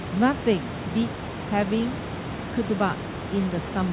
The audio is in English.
nothing beats having ketupat in the summer